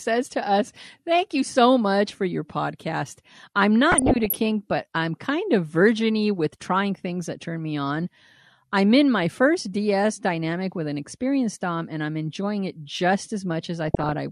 says to us, Thank you so much for your podcast. I'm not new to kink, but I'm kind of virginy with trying things that turn me on. I'm in my first DS dynamic with an experienced Dom, and I'm enjoying it just as much as I thought I